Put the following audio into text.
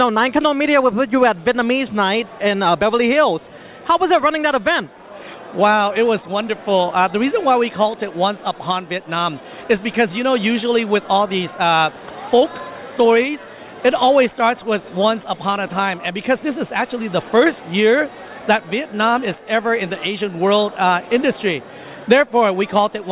know, Nine Khanong Media will put you at Vietnamese Night in uh, Beverly Hills. How was it running that event? Wow, it was wonderful. Uh, the reason why we called it Once Upon Vietnam is because, you know, usually with all these uh, folk stories, it always starts with Once Upon a Time. And because this is actually the first year that Vietnam is ever in the Asian world uh, industry. Therefore, we called it